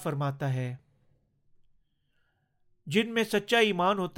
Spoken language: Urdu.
فرماتا ہے جن میں سچا ایمان ہوتا